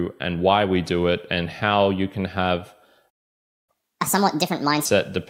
and why we do it and how you can have a somewhat different mindset